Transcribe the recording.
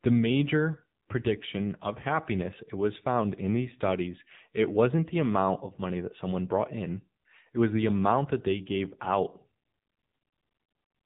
The major prediction of happiness, it was found in these studies, it wasn't the amount of money that someone brought in, it was the amount that they gave out.